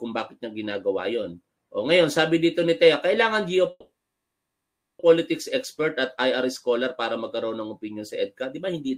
kung bakit niya ginagawa yon. O ngayon, sabi dito ni Thea, kailangan geopolitics expert at IR scholar para magkaroon ng opinion sa EDCA. Di ba hindi